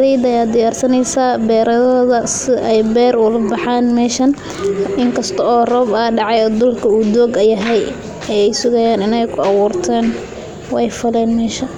aya diyarsaneysa, beradaxoda sidha ay ber oga baxan meshan, inkasto oo roob a dacay oo durka u doog yaxay, ayy sugayan in kuawurtan, way faleen mesha.